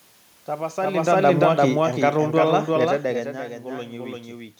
tapasali ntadamuaki enkata oltuala letedekenya ingolong'i ewiki